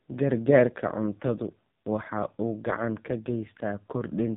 Gargaarka cuntadu waxa uu gacan ka geystaa kordhinta